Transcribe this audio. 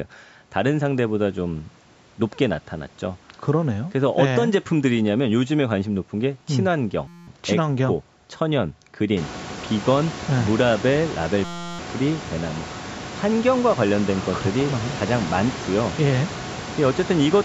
다른 상대보다 좀 높게 나타났죠. 그러네요. 그래서 네. 어떤 제품들이냐면 요즘에 관심 높은 게 친환경, 음. 친환경. 에코, 천연, 그린, 비건, 네. 무라벨, 라벨프리, 대나무. 환경과 관련된 아, 것들이 그렇구나. 가장 많고요. 예. 그 어쨌든